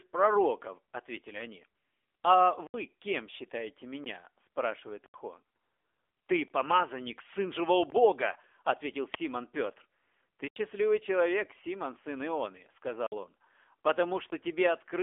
пророков, ответили они. А вы кем считаете меня? спрашивает их он. «Ты помазанник, сын живого Бога!» — ответил Симон Петр. «Ты счастливый человек, Симон, сын Ионы», — сказал он, «потому что тебе открыли